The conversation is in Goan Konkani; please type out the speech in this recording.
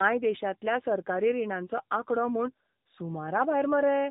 कांय देशांतल्या सरकारी रिणांचो आंकडो म्हूण सुमराभायर मरे.